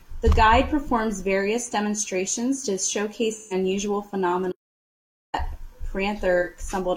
The guides perform various demonstrations to showcase unusual phenomena that Prather stumbled